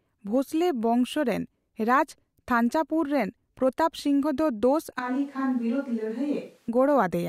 ᱵᱷᱳᱸᱥᱞᱮ ᱵᱚᱝᱥᱨᱮᱱ ᱨᱟᱡᱽ ᱛᱷᱟᱧᱡᱟᱵᱷᱩᱨ ᱨᱮᱱ ᱯᱨᱚᱛᱟᱯ ᱥᱤᱝ ᱫᱚ ᱫᱳᱥ ᱟᱞᱤ ᱠᱷᱟᱱ ᱵᱤᱨᱳᱫᱷ ᱞᱟᱹᱲᱦᱟᱹᱭᱮ ᱜᱚᱲᱚ ᱟᱫᱮᱭᱟ᱾